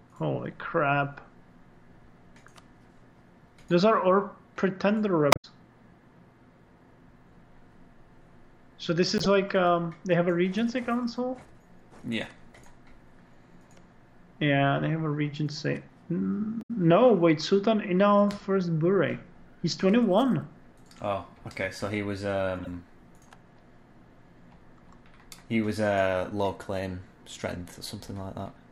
Holy crap. Those are all pretender rebels. So this like, um, they have a regency council? Yeah. Yeah, they have a regency. No, wait, Sultan Inal first Bure. He's 21. Oh, okay, so he was, um... He was a uh, low claim strength or something like that.